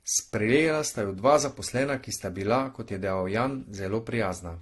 Sprejela sta ju dva zaposlena, ki sta bila, kot je dejal Jan, zelo prijazna.